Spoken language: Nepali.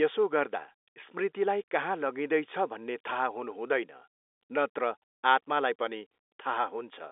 यसो गर्दा स्मृतिलाई कहाँ लगिँदैछ भन्ने थाहा हुनुहुँदैन, नत्र आत्मालाई पनि थाहा हुन्छ।